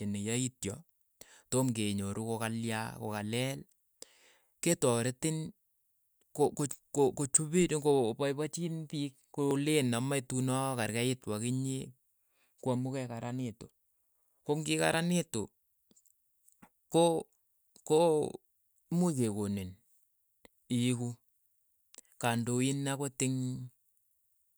yaityo, tom kenyoru ko kalya ko ka leel, ketoretin ko- ko ko paipachiin piik koleen amae tuun aakerkeitu ak inye, ko amu kekaranitu, ko ng'i karanitu ko- ko muuch kekonin iieku kandoin akot eng'